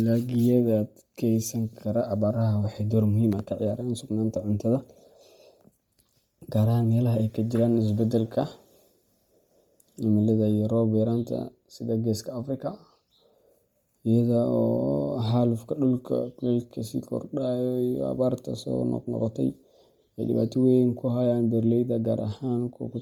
Dalagyada adkeysan kara abaaraha waxay door muhiim ah ka ciyaaraan sugnaanta cuntada, gaar ahaan meelaha ay ka jiraan isbeddelka cimilada iyo roob yaraanta sida Geeska Afrika. Iyada oo xaalufka dhulka, kuleylka sii kordhaya, iyo abaarta soo noqnoqota ay dhibaato weyn ku hayaan beeraleyda, gaar ahaan kuwa ku